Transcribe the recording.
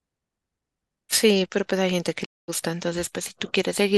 Sí, pero pues hay gente que gusta, entonces pues si tú quieres seguir